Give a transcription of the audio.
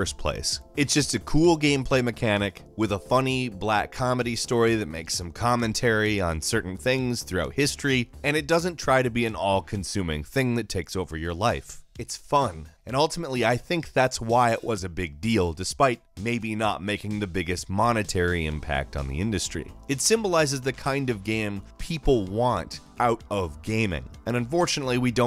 first place. It's just a cool gameplay mechanic with a funny black comedy story that makes some commentary on certain things throughout history, and it doesn't try to be an all consuming thing that takes over your life. It's fun. And ultimately, I think that's why it was a big deal, despite maybe not making the biggest monetary impact on the industry. It symbolizes the kind of game people want out of gaming, and unfortunately, we don't